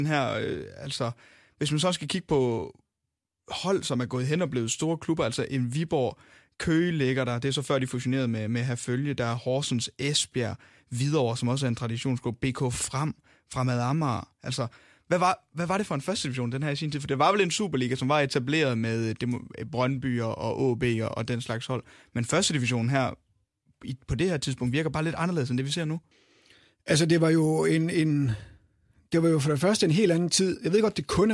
her. Øh, altså, hvis man så skal kigge på hold, som er gået hen og blevet store klubber, altså en Viborg, Køge ligger der, det er så før de fusionerede med, med Herfølge, der er Horsens, Esbjerg, Hvidovre, som også er en traditionsgruppe, BK Frem, Fremad Amager. Altså, hvad var, hvad var det for en første division, den her i sin tid? For det var vel en Superliga, som var etableret med Brøndby og OB og, og den slags hold. Men første division her, i, på det her tidspunkt, virker bare lidt anderledes end det, vi ser nu. Altså, det var jo en, en det var jo for det første en helt anden tid. Jeg ved godt, det kun er